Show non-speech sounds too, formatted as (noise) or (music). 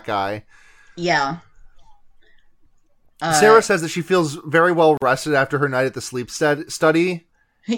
guy. Yeah. Uh, Sarah says that she feels very well rested after her night at the sleep stud- study. (laughs)